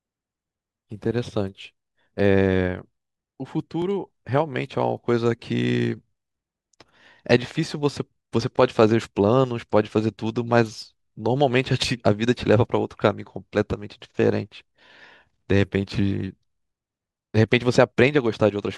Interessante. É, o futuro realmente é uma coisa que é difícil você. Você pode fazer os planos, pode fazer tudo, mas normalmente a, ti- a vida te leva para outro caminho completamente diferente. De repente, de repente você aprende a gostar de outras